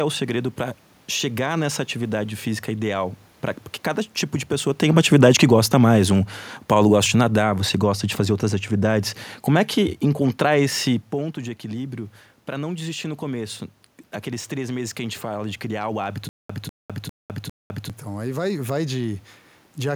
é o segredo para chegar nessa atividade física ideal Pra, porque cada tipo de pessoa tem uma atividade que gosta mais. Um Paulo gosta de nadar, você gosta de fazer outras atividades. Como é que encontrar esse ponto de equilíbrio para não desistir no começo? Aqueles três meses que a gente fala de criar o hábito então, aí vai, vai de de